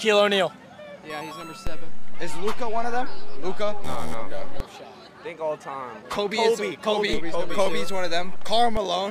Shaquille O'Neal. Yeah, he's number seven. Is Luka one of them? Luka? No, no. No, no shot. think all time. Kobe, Kobe is Kobe. Kobe. Kobe's, Kobe's one of them. Karl Malone.